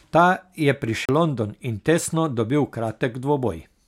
Ta je prišel London in tesno dobil kratek dvoboj.